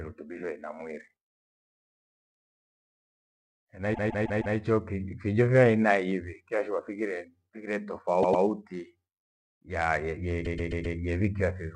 virutubisho ena mwili. Enaicho kij- fijo vya aina iwi kashua kighire, kighire tofauti yethikia